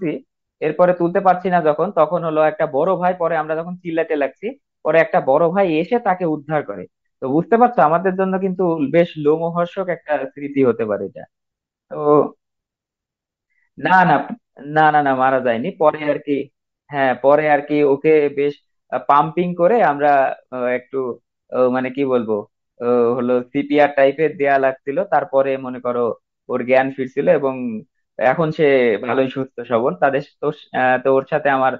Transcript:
এরপরে তুলতে পারছি না যখন তখন হলো একটা বড় ভাই পরে আমরা যখন চিল্লাতে লাগছি পরে একটা বড় ভাই এসে তাকে উদ্ধার করে তো বুঝতে পারছো আমাদের জন্য কিন্তু বেশ লোমহর্ষক একটা স্মৃতি হতে পারে এটা তো না না না না না মারা যায়নি পরে আর কি হ্যাঁ পরে আর কি ওকে বেশ পাম্পিং করে আমরা আহ, একটু আহ, মানে কি বলবো আহ, হলো সিপিআর টাইপের দেয়া লাগছিল তারপরে মনে করো ওর জ্ঞান ফিরছিল এবং এখন সে ভালোই সুস্থ সবল তাদের তো আহ, তো ওর সাথে আমার